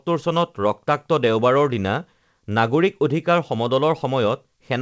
চনত ৰক্তাক্ত দেওবাৰৰ দিনা নাগৰিক অধিকাৰ সমদলৰ সময়ত